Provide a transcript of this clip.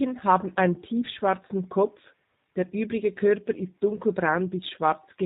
haben einen tiefschwarzen Kopf, der übrige Körper ist dunkelbraun bis schwarz